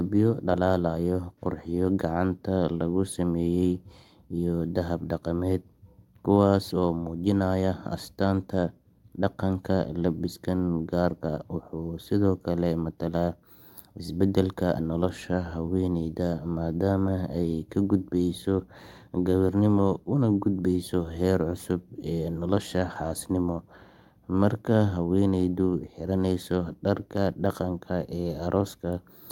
midabyo dhalaalaya, qurxiyo gacanta lagu sameeyey, iyo dahab dhaqameed, kuwaas oo muujinaya astaanta dhaqanka. Labiskan gaarka ah wuxuu sidoo kale matalaa isbeddelka nolosha haweeneyda, maadaama ay ka gudbayso gabarnimo una gudbeyso heer cusub oo ah xaasnimo. Marka haweeneydu xiranayso dharka dhaqanka ee arooska,